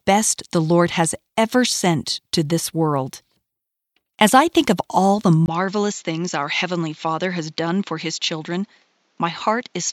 best the Lord has ever sent to this world. As I think of all the marvelous things our Heavenly Father has done for His children, my heart is